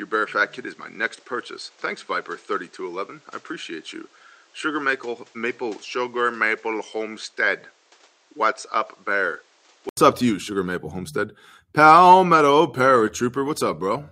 your bear fat kid is my next purchase. Thanks, Viper 3211. I appreciate you. Sugar Maple, Maple, Sugar Maple Homestead. What's up, Bear? What's up to you, Sugar Maple Homestead? Palmetto Paratrooper. What's up, bro?